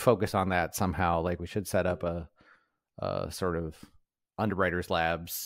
focus on that somehow. Like we should set up a, a, sort of underwriters labs